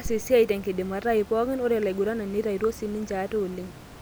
esiai tenkidimata ai pokin, ore laiguranak neitaitwo sininje ate oleng.